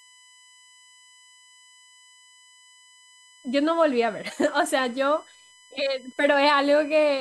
Yo no volví a ver, o sea, yo, eh, pero es algo que